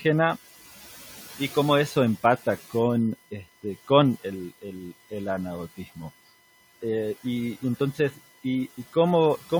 y cómo eso empata con, este, el, el, anabotismo? Eh, y entonces, y, cómo,